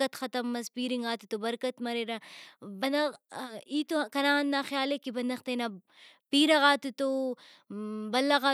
ختم مس پیرنگاتتو برکت مریرہ بندغ ای تو کنا ہندا خیال اے کہ بندغ تینا پیرہ غاتتو بلہ غا